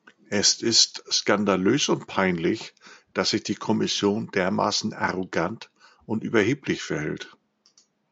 Es ist skandalös und peinlich, dass sich die Kommission dermaßen arrogant und überheblich verhält.